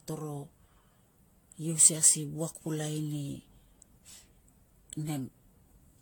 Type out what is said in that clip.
toro ius ia si vuak pulakai ni nem